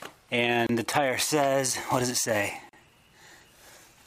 And the tire says, what does it say?